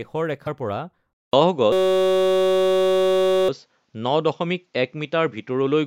শেষৰ ৰেখাৰ পৰা ১০ গজ (৯.১ মিটাৰ) ভিতৰলৈ গ’ল ৰেখাসমূহ চিহ্নিত